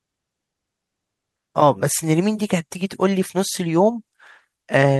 اه بس نرمين دي كانت تيجي تقول لي في نص اليوم